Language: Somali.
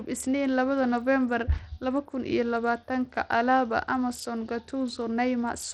Isniin labada Novembaar laba kuun iyo labatanka: Alaba, Emerson, Gattuso, Neymar,